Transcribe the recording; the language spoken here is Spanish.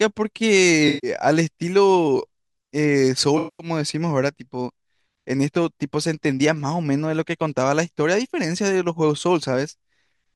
porque al estilo eh, Souls, como decimos, ¿verdad? Tipo, en esto tipo se entendía más o menos de lo que contaba la historia, a diferencia de los juegos Souls, ¿sabes?